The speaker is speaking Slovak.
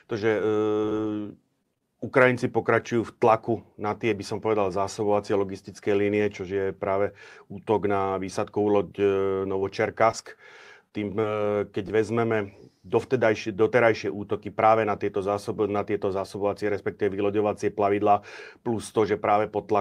to, že e, Ukrajinci pokračujú v tlaku na tie, by som povedal, zásobovacie logistické línie, čo je práve útok na výsadkovú loď e, Novočerkask. Tým, keď vezmeme dovtedajšie, doterajšie útoky práve na tieto, zásob, na tieto zásobovacie, respektíve vyloďovacie plavidla, plus to, že práve pod